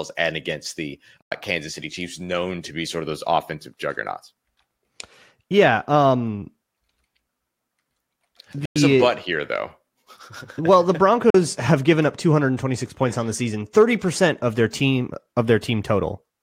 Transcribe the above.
and against the kansas city chiefs known to be sort of those offensive juggernauts yeah um the, there's a but here though well, the Broncos have given up 226 points on the season. 30% of their team of their team total